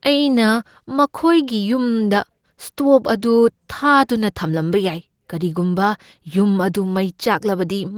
ꯑꯩꯅ ꯃꯈꯣꯏꯒꯤ ꯌꯨꯝꯗ ꯁ꯭ꯇꯣꯕ ꯑꯗꯨ ꯊꯥꯗꯨꯅ ꯊꯝꯂꯝꯕ ꯌꯥꯏ꯫ ꯀꯔꯤꯒꯨꯝꯕ ꯌꯨꯝ ꯑꯗꯨ ꯃꯩ ꯆꯥꯛꯂꯕꯗꯤ